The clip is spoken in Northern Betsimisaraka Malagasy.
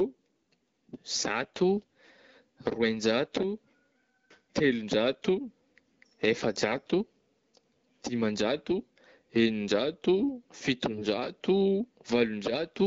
zato, roenjato, telonjato, efajato, dimanjato, eninajato, fitonjato, valonjato,